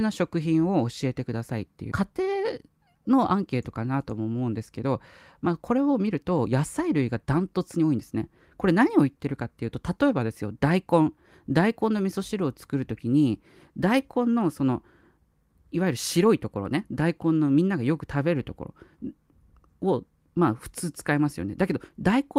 な食品を教えてくださいっていう家庭のアンケートかなとも思うんですけど、まあ、これを見ると野菜類がダントツに多いんですね。これ何を言ってるかっていうと例えばですよ大根大根の味噌汁を作る時に大根のそのいわゆる白いところね大根のみんながよく食べるところをまあ普通使いますよね。だけど大根